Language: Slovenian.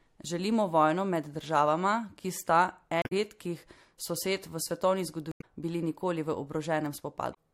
Želimo vojno med državama, ki sta redkih sosed v svetovni zgodovini, bili nikoli v oboroženem spopadu?